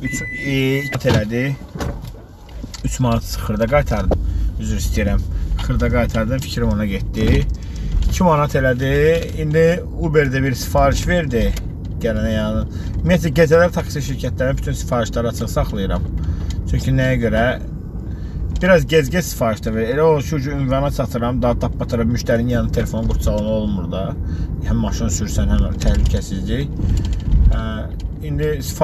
3 e, manat elədi. 3 manat xırda qaytardım. Üzr istəyirəm. Xırda qaytardım, fikrim ona getdi. 2 manat elədi. İndi Uber-də bir sifariş verdi. Gələnə yəni Ümumiyyətlə gecələr taksi şirkətlərinin bütün sifarişləri açıq saxlayıram. Çünki nəyə görə biraz gec-gec sifariş də verir. Elə olur ki, ünvana çatıram, daha tap batara müştərinin yanında telefon qurcalanı olmur da. Həm maşın sürsən, həm təhlükəsizlik. Hə, indi